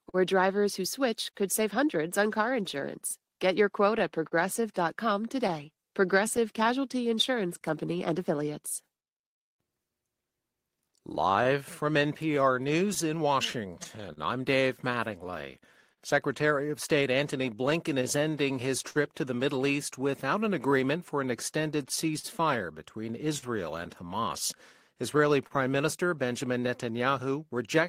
where drivers who switch could save hundreds on car insurance. Get your quote at progressive.com today. Progressive Casualty Insurance Company and Affiliates. Live from NPR News in Washington, I'm Dave Mattingly. Secretary of State Antony Blinken is ending his trip to the Middle East without an agreement for an extended ceasefire between Israel and Hamas. Israeli Prime Minister Benjamin Netanyahu rejected